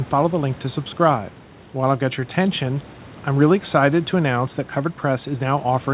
follow the link to subscribe. While I've got your attention, I'm really excited to announce that Covered Press is now offering